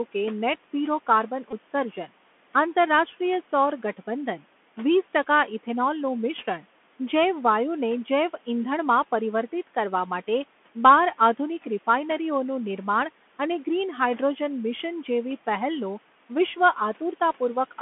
કે, net zero carbon ઉત્સર્જન, આંતરરાષ્ટ્રીય સૌર ગઠબંધન, વીસ ટકા ઇથેનોલનું મિશ્રણ, જૈવ વાયુને જૈવઇંધણમાં પરિવર્તિત કરવા માટે બાર આધુનિક રિફાઇનરીઓનું નિર્માણ અને ગ્રીન હાઇડ્રોજન મિશન જેવી પહેલનું વિશ્વ આતુરતાપૂર્વક